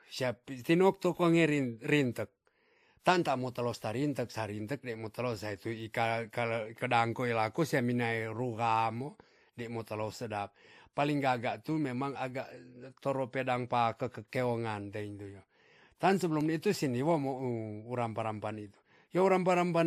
sia pi tinok tu kwa nge rintek. tan ta mo telos ta rintek sa rintek dei motolos sai e tu i ka kalekedankot e laku sa menae ru ramo, dei motolo sedap. paling gaga tu memang agak toro pedang pakeke keongan dein do yo. tan sebelum itu siniwon mo um rampa rampa nitu. yo rampa rampa